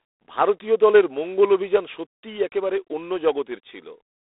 ভারতীয় দলের মঙ্গল অভিযান সত্যিই একেবারে অন্য জগতের ছিল!